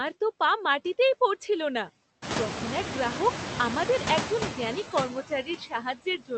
তো পা মাটিতেই পড়ছিল না যখন এক গ্রাহক আমাদের একজন জ্ঞানী কর্মচারীর সাহায্যের